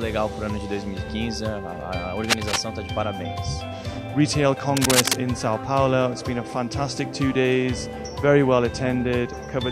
legal para o ano de 2015, a, a organização está de parabéns. Retail Congress in Sao Paulo, it's been a fantastic two days, very well attended, covered